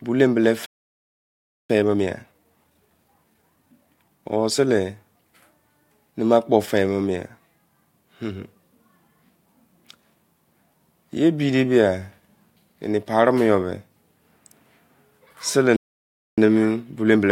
fei-bo mi eh yei ebide gba